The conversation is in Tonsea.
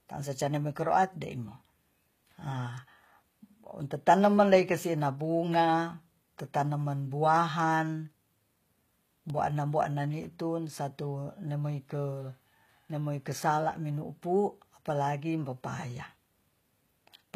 taansacanemkoroade'imo untuk tanemen kisana bunga tu tanamen buahan buana-bua'na ni'tun satu leimoike-leimoike sala' mimu'pu apalagi popaya